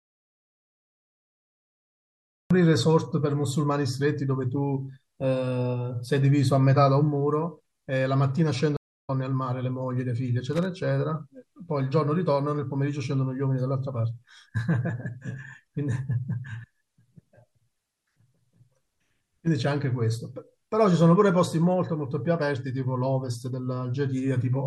pure i resort per musulmani stretti dove tu eh, sei diviso a metà da un muro e la mattina scendono donne al mare, le mogli, le figlie, eccetera, eccetera, poi il giorno ritornano, nel pomeriggio scendono gli uomini dall'altra parte. Quindi... Quindi c'è anche questo. P- Però ci sono pure posti molto, molto più aperti, tipo l'ovest dell'Algeria, tipo